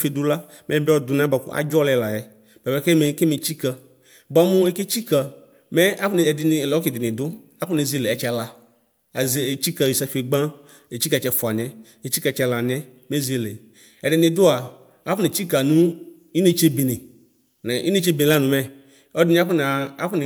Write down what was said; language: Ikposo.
dʋla mɛyɛba ɔdʋ nalɛ kʋ adzɔlɛ layɛ bʋapɛ kemetsika bʋa mʋ ɛketsika mɛ afɔne ɛdini lɔki dini dʋ kakɔne zele ɛtsɛla eze etsika isafi ye gba etsika ɛtsɛfʋaniɛ etsika ɛtsiɛlaniɛ mezele edini dʋa afɔ netsika nʋ inetsebene nɛ inetse bene lamʋ mɛ ɔdini akɔna akɔne